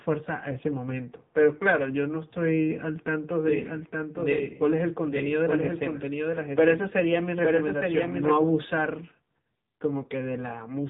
fuerza a ese momento. Pero claro, yo no estoy al tanto de, de cuál es el contenido de las escenas. Pero esa sería mi recomendación, no abusar como que de la